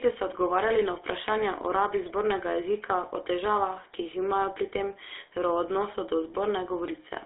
so odgovarjali na vprašanja o rabi zbornega jezika, o težavah, ki jih imajo pri tem, ter o odnosu do zborne govorice.